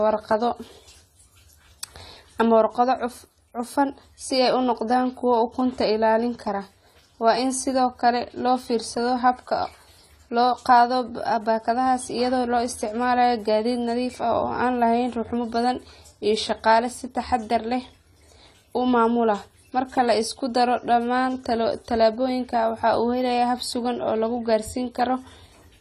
warqado cufan si ay u noqdaan kuwo ukunta ilaalin kara. Waa in sidoo kale loo fiirsado habka loo qaado baakadahaas iyadoo la isticmaalayo gaadiid nadiif ah oo aan lahayn ruxmo badan iyo shaqaale si taxadar leh u maamula. Marka la isku daro dhamaan tallaabooyinkan waxaa la helayaa hab sugan oo lagu gaarsiin karo